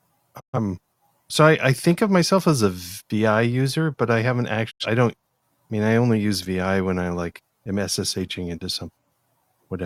um so I, I think of myself as a VI user, but I haven't actually I don't I mean I only use VI when I like am SSHing into some